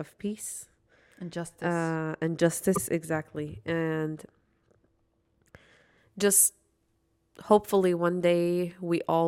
of peace and justice. Uh, and justice, exactly. And just hopefully one day we all